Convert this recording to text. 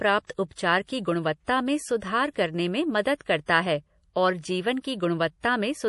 प्राप्त उपचार की गुणवत्ता में सुधार करने में मदद करता है और जीवन की गुणवत्ता में